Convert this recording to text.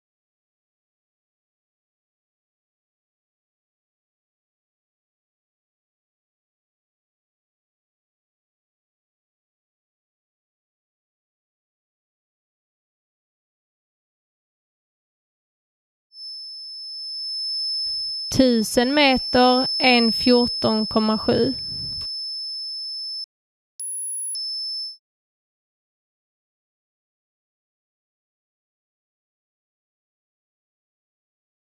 1000 meter 1.14,7.